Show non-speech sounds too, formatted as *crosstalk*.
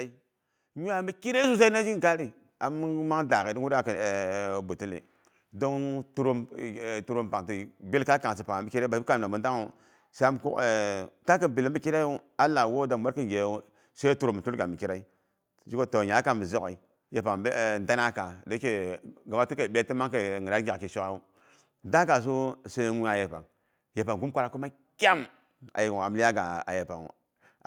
yueiya mi kirei sosai na kin kari. Am mang daaghit wuda kin *hesitation* butili, dong turum *hesitation* turum pang ti bilkai kangsipang mi kireri. Bapi kam nam toh dangnwu sai am kuk, *hesitation* ta kin bilimi kireiyu allah woh da bwar kin gyayeiyu, sai turum tulga mi kirei. Toh zheko toh nya kamu zoghe. Yepang be e dana kaa. Dayake, ghimap ti kei ɓyet tin mang khe nyinat gyaki shok'gharu. Daa kaasu, sai nyugha yegang yepang ngum kwarak kuma kyaam, a yengu am iyaga'a yepangwu.